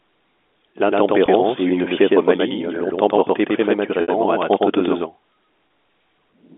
L'intempérance et une fièvre maligne l'ont emporté prématurément à trente-deux ans.